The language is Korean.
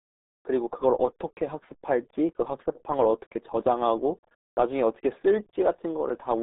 그리고 그걸 어떻게 학습할지, 그 학습한 걸 어떻게 저장하고, 나중에 어떻게 쓸지 같은 거를 다